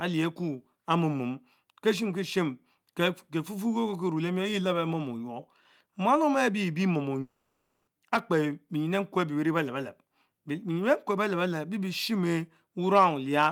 mom-mom Keshimkie-ehim efufu mualom arieki alieky ak eruenkele miorr yeh mualom lebeeh mom onyuorh. Mualom ahh biebie mom Onyuorr akре benyin nkwe abie bierie beleb-beteb, benyin ekre beleb-beles bibie beshimels warang oliath,